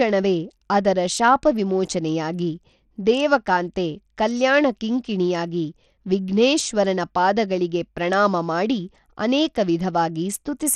ಆದರ ಶಾಪವಿಮೋಚನೆಯಾಗಿ ದೇವಕಾಂತೆ ಕಲ್ಯಾಣ ಕಿಂಕಿಣಿಯಾಗಿ ವಿಘ್ನೇಶ್ವರನ ಪಾದಗಳಿಗೆಪ್ರಣಾಮ ಮಾಡಿ ಅನೇಕ ವಿಧವಾಗಿ ಸ್ತುತಿಸಿದಳು